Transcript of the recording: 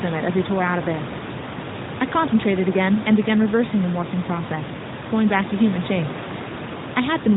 limit as he tore out of there. I concentrated again and began reversing the morphing process, going back to human shape. I had been